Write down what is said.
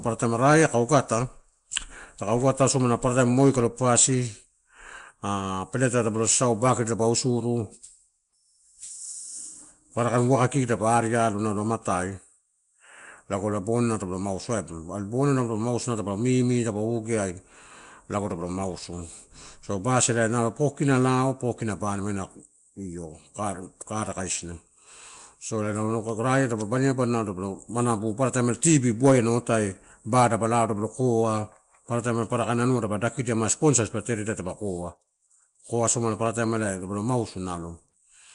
agatu asoma paparataim moi kalo papasi ah peleuta dapa sasau ah bakete dapa usuru papara kain uwaka, kiki nalo dapa alo amatai. Lago ela boninoi dapa lo mausu aiba. Are boninai nalo dapa mimi daba ogeai lago daba lo mausu. So, basi nalo four kina lao four kina banima ena kara kaisina, so aga raia tadapa banima, nalo dopalo manabu, paparataim tv buaia ena otai daba lo koa, paparataim paparakain, anua tadapa dakidia ma sposer dipa tereda, dapu kou. Kou asoma ela dabalo mausu nalo,